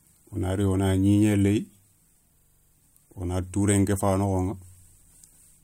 wonari wona gnigné léye, wona touré nkeufa nokhoηa,